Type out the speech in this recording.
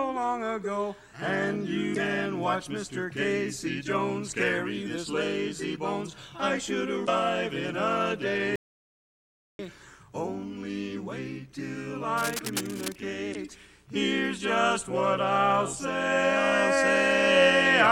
long ago. And you can watch Mr. Casey Jones carry this lazy bones. I should arrive in a day, Only wait till I communicate. Here's just what I'll say. I'll say